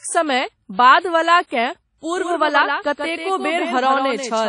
समय, बादवलाकेँ, पूर्ववला, कतेको बेर हरओने छल।